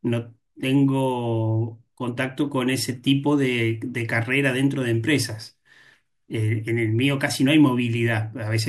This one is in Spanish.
no tengo contacto con ese tipo de, de carrera dentro de empresas. Eh, en el mío casi no hay movilidad. A veces